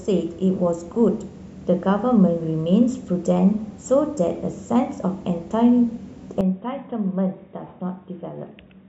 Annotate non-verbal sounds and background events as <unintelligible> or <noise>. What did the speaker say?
said it was good the Government remains prudent so that a sense of <unintelligible> entitlement does not develop